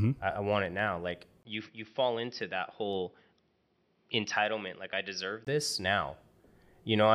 Mm-hmm. I, I want it now. Like you, you fall into that whole entitlement like i deserve this now you know i